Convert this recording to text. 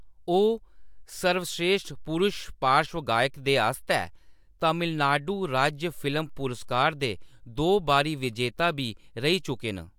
ओह्‌‌ सर्वस्रेश्ठ पुरश पार्श्व गायक दे आस्तै तमिलनाडु राज्य फिल्म पुरस्कार दे दो बारी विजेता बी रेही चुके न।